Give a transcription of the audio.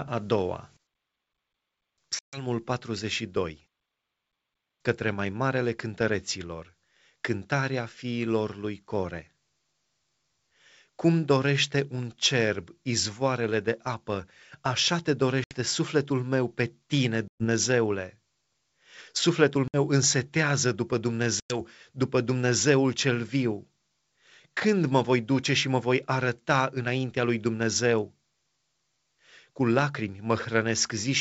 a doua Psalmul 42 Către mai marele cântăreților, cântarea fiilor lui Core Cum dorește un cerb izvoarele de apă, așa te dorește sufletul meu pe tine, Dumnezeule. Sufletul meu însetează după Dumnezeu, după Dumnezeul cel viu. Când mă voi duce și mă voi arăta înaintea lui Dumnezeu? cu lacrimi mă hrănesc zi